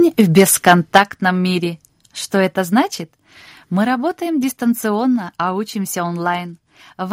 в бесконтактном мире». Что это значит? Мы работаем дистанционно, а учимся онлайн. В